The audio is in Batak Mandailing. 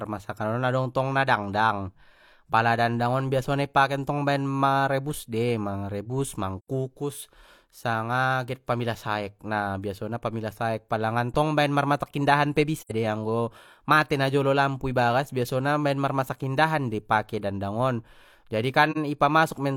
parmasakan on adong ntong na dandang pala dandang on biasona i pake baen ma rebus dei manga rebus mangkukus sanga get pamilas aek na biasona pamilas aek pala ngantong baen marmasak indahan pe bisa dei anggo mate najolo lampu i bagas biasona baen marmasak indahan dei i pake dandang on jadikan i pamasuk